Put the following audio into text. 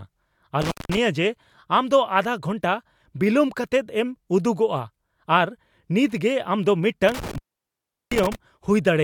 ᱾ ᱢᱚᱱᱮᱭᱟ ᱡᱮ ᱟᱢ ᱫᱚ ᱟᱫᱷᱟ ᱜᱷᱚᱱᱴᱟ ᱵᱤᱞᱚᱱ ᱠᱟᱛᱮᱫ ᱮᱢ ᱩᱫᱩᱜᱚᱜᱼᱟ ᱟᱨ ᱱᱤᱛ ᱜᱮ ᱟᱢ ᱫᱚ ᱢᱤᱫᱴᱟᱝ ᱦᱩᱭ